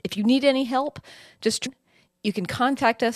If you need any help, just You can contact us